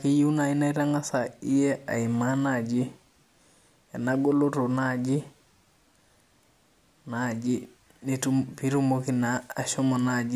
keyieu na itangasa iyie aimaa ena goloto pitumoki ashomo